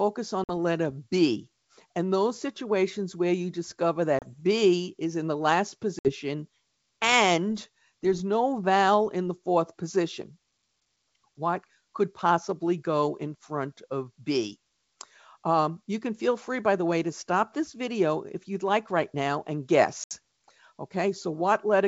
focus on the letter B and those situations where you discover that B is in the last position and there's no vowel in the fourth position. What could possibly go in front of B? Um, you can feel free, by the way, to stop this video if you'd like right now and guess. Okay, so what letter